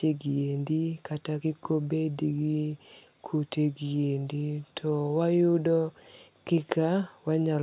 gi endi kata kik obed gi kute gi endi to wayudo kaka wanyalo